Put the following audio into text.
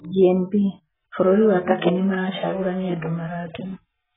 GNB:Bũrũri wa Turkey nimaracagũrania andũ ma rangi